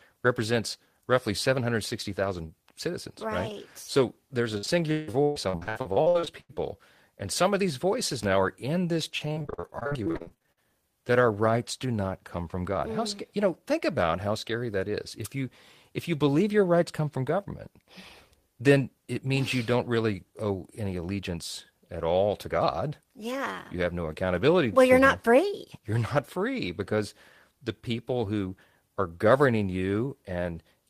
represents roughly 760,000 citizens, right. right? So there's a singular voice on behalf of all those people. And some of these voices now are in this chamber arguing that our rights do not come from God. Mm. How sc- you know, think about how scary that is. If you if you believe your rights come from government, then it means you don't really owe any allegiance at all to God. Yeah. You have no accountability. Well, you're not them. free. You're not free because the people who are governing you and